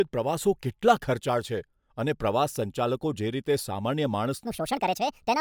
પ્રવાસો કેટલા ખર્ચાળ છે અને પ્રવાસ સંચાલકો જે રીતે સામાન્ય માણસનું શોષણ કરે છે, તેના